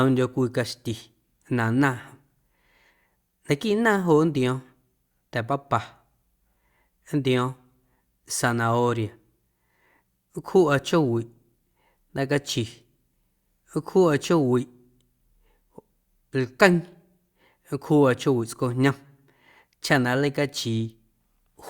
cwii caxti na naaⁿ, naquiiꞌ naaⁿ joꞌ nntio̱o̱ⁿ ta̱ papa, nntiꞌo̱o̱ⁿ zanahoria nncjuꞌa chjoowiꞌ na cachi, nncjuꞌa chjoowiꞌ lqueeⁿ, nncjuꞌa chjoowiꞌ tscojñom chaꞌ na nleicachii